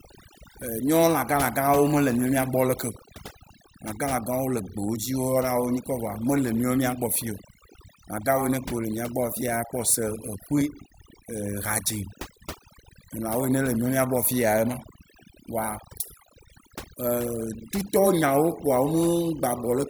mía wóa lã gã lã gã wó mele míawo mía gbɔ lekeo. Lã gã lã gã wó le gbe wó dzi, wó yɔna wó be nyikɔ vɔa mele míawo mía gbɔ le fiyeo. Lã gã yio ne kpoe le mía gbɔ fiya, akpɔ ese, eƒĩ, hadzĩ. Elã wɔ yi ne le míawo mía gbɔ fiya yema. Vɔa, etu tɔwo nya wó kpoa wó me gba bɔ